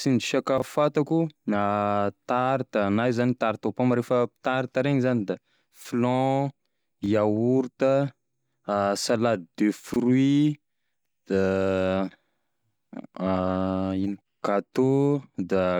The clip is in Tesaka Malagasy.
sindrisakafo fantako: tarta na io zany tarte au pomme refa tarte reny zany, da flan, yaourta, salade de fruits da ino, gateau da